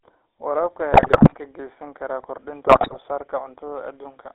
Waraabka ayaa gacan ka geysan kara kordhinta wax soo saarka cuntada adduunka.